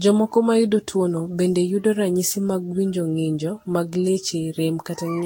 Jomoko ma oyudo tuwono bende yudo ranyisi mag winjo, ng’injo mag leche, rem, kata